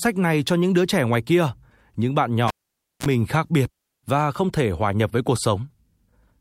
sách này cho những đứa trẻ ngoài kia, những bạn nhỏ mình khác biệt và không thể hòa nhập với cuộc sống.